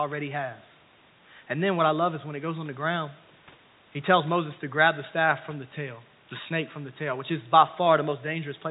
already has. And then what I love is when it goes on the ground, he tells Moses to grab the staff from the tail, the snake from the tail, which is by far the most dangerous place